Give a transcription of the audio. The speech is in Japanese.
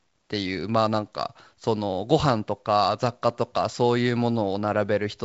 ていう、まあなんか、そのご飯とか雑貨とかそういうものを並べる人